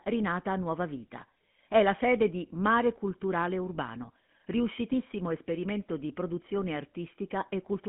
rinata a nuova vita. È la sede di Mare Culturale Urbano, riuscitissimo esperimento di produzione artistica e